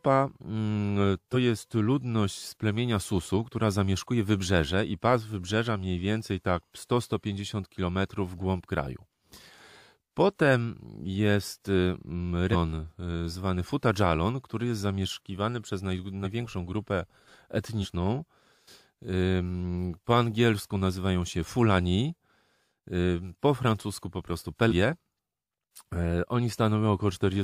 grupa mm, to jest ludność z plemienia Susu, która zamieszkuje wybrzeże i pas wybrzeża mniej więcej tak 100-150 km w głąb kraju. Potem jest y, region y, zwany Futajalon, który jest zamieszkiwany przez naj, największą grupę etniczną. Y, po angielsku nazywają się Fulani, po francusku po prostu Pelowie. E, oni stanowią około